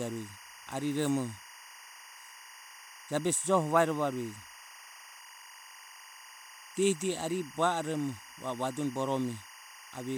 arijarueje ari romo jabesi joho vaerovarueje dehi dehi aribo va oromo va o vadune borome ave